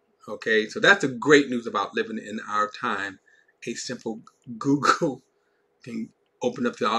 Okay, so that's the great news about living in our time. A simple Google can open up to